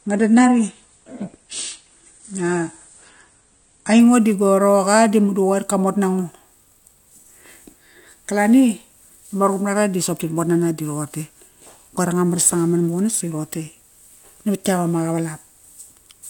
Nga dat nari aingo di go roqa di madu qoir kamot nango. Kalani, ma ruqup nara di sop tit motnana di roqote, qoir anga maras anga manmaqunas i roqote navat yap ama qavalap.